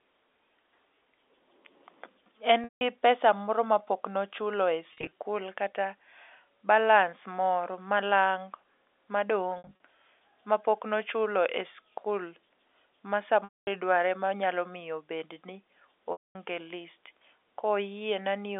en gi pesa moro ma pok ne ochulo e skul kata balance moro ma lang' ma dong ma pok ne ochulo e skul ma sa idwaro ema nyalo miyo oonge bed ni oonge list ka oyie na